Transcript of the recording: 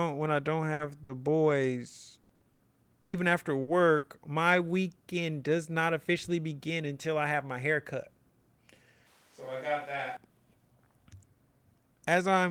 when I don't have the boys, even after work, my weekend does not officially begin until I have my hair cut. So I got that. As I'm